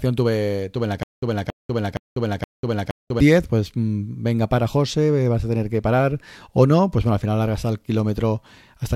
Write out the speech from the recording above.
tuve, tuve en la 10, pues mm, venga, para José, vas a tener que parar o no. Pues al final largas al kilómetro, hasta